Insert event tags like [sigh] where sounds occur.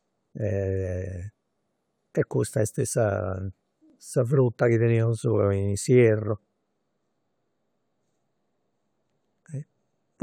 e custa est sa fruta chi teneus in s'ierru. [unintelligible]